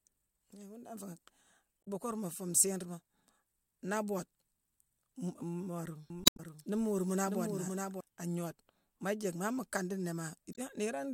Hii ghune dan nféé Buukeurma, fuu nsiirima: naa aboode, m-maarima, nii moori muune naa aboodeni agnoode, maa jick mi. Han mu kandi nnéé maagh-nthi-niirane